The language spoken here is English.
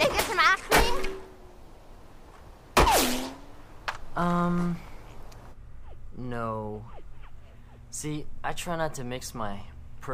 They get some ice cream? Um... No. See, I try not to mix my